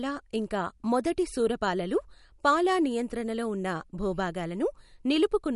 ఇంకా మొదటి శూరపాలలు పాలా నియంత్రణలో ఉన్న భూభాగాలను నిలుపుకున్నట్లు